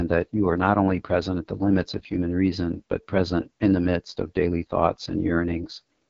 that you are not only present at the limits of human reason, but present in the midst of daily thoughts and yearnings.